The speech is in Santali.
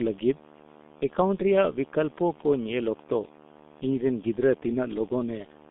ᱞᱟᱹᱜᱤᱫ ᱮᱠᱟᱣᱩᱱᱴ ᱨᱮᱭᱟᱜ ᱵᱤᱠᱚᱞᱯᱚ ᱠᱚ ᱧᱮᱞ ᱚᱠᱛᱚ ᱤᱧᱨᱮᱱ ᱜᱤᱫᱽᱨᱟᱹ ᱛᱤᱱᱟᱹᱜ ᱞᱚᱜᱚᱱᱮ